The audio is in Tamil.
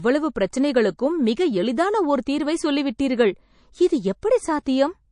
இவ்வளவு பிரச்சனைகளுக்கும் மிக எளிதான ஓர் தீர்வை சொல்லி விட்டிர்கள்! இது எப்படி சாத்தியம்?